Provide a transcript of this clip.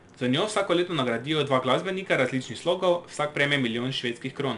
Z njo vsako leto nagradijo dva glasbenika različnih slogov, vsak prejme milijon švedskih kron.